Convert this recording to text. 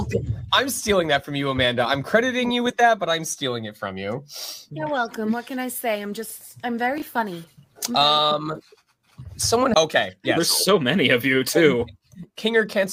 I'm, stealing that from you, Amanda. I'm crediting you with that, but I'm stealing it from you. You're welcome. What can I say? I'm just I'm very funny. I'm very um funny. someone okay, yeah. There's so many of you too. Kinger can't